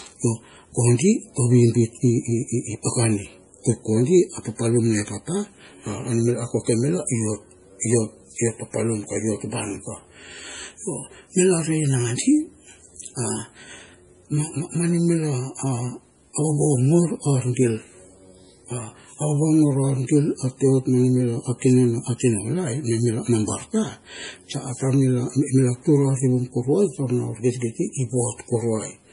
yo kondi tovimbi i i i pakauni. Tuk kondi a papalum ne na papa a numila a koke mila iot iot iot papalum ka iot wan ka. Yo mila rai nagandi ma ma numila a a a vavaogor argil a vaogor argil a tia ot ma numila kine na tina ulai me mila a bar ta. Tur mila mila tur arivung kuruai tar na urkitikiti i vot kuruai.